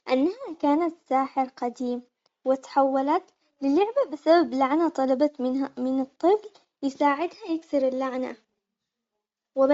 أنها كانت ساحر قديم وتحولت للعبة بسبب لعنة، طلبت منها من الطفل يساعدها يكسر اللعنة،